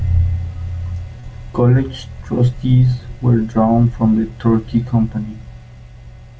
College trustees were drawn from the Turkey Company.